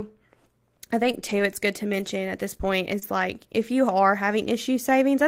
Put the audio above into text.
I think too, it's good to mention at this point is like if you are having issue savings, I